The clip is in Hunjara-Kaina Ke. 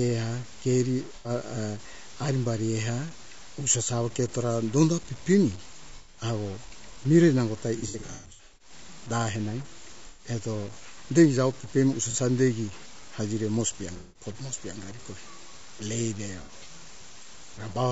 ke ha keri a arimibari ha usosa awo ketora donda pepemi awo mire nangota ise katuja da anain eto dai jawo pepemu usasa dehi hagire moresby hangari koe lae de rabaul